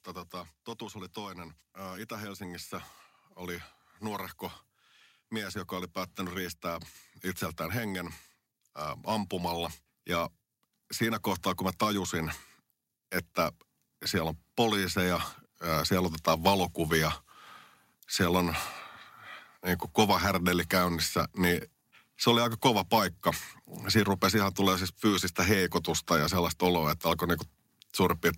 tota, totuus oli toinen. Ää, Itä-Helsingissä oli nuorehko mies, joka oli päättänyt riistää itseltään hengen ää, ampumalla. Ja siinä kohtaa, kun mä tajusin, että siellä on poliiseja, ää, siellä otetaan valokuvia, siellä on niin kuin kova härdeli käynnissä, niin se oli aika kova paikka. Siinä rupesi ihan tulee siis fyysistä heikotusta ja sellaista oloa, että alkoi niin suurin piirtein